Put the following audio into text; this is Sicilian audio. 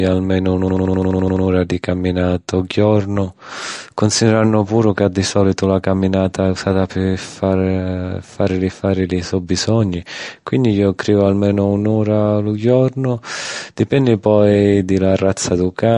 almenu un'ura di caminata ô jornu, cunsidirannu puru ca di sòlitu la caminata è usata pi farli fari li so' bisogni quinni jo criu almenu un'ura a lu jornu. Dipenni poi di la razza dû